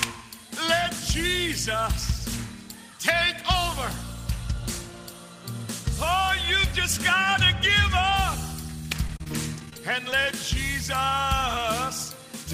Let Jesus and let Jesus